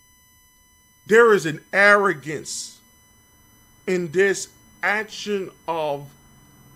There is an arrogance in this action of